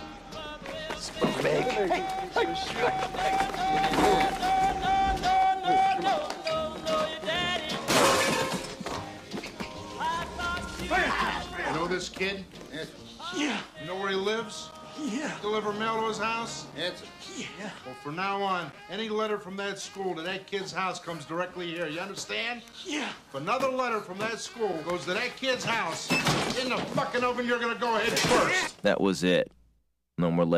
Meg. Hey, know this kid? Yeah. know where he lives? Yeah. Deliver mail to his house? Answer. Yeah. Well, from now on, any letter from that school to that kid's house comes directly here. You understand? Yeah. If another letter from that school goes to that kid's house, in the fucking oven, you're gonna go ahead first. That was it. No more